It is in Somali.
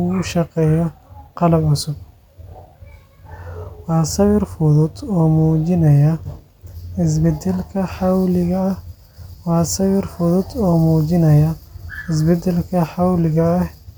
ugu shaqeeyo qalab cusub. Waa sawir fudud oo muujinaya isbeddelka xawliga ah